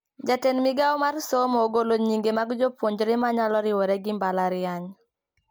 Jatend migao mar somo ogolo nyinge mag jopuonjre manyalo riure gi mbalariany